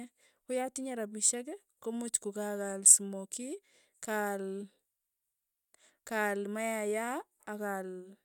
ko ya atinye rapishek, ko muuch kokakaal smokii, kaal kaal mayaya akaal